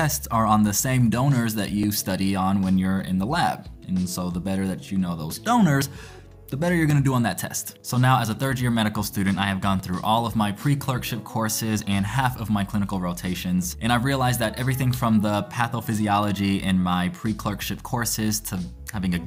tests are on the same donors that you study on when you're in the lab. And so the better that you know those donors, the better you're gonna do on that test. So now as a third year medical student, I have gone through all of my pre-clerkship courses and half of my clinical rotations. And I've realized that everything from the pathophysiology in my pre-clerkship courses to having a